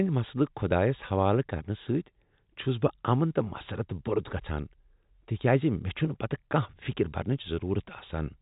مسلہٕ خۄدایس حوالہٕ کرنہٕ سۭتۍ چُھس بہٕ امن تہٕ مسرت بوٚرُت گژھان تکیاز مےٚ چُھنہٕ پتہٕ کانٛہہ فکر برنٕچ ضروٗرت آسان۔